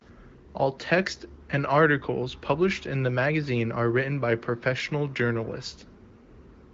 All texts and articles published in the magazine are written by professional journalists.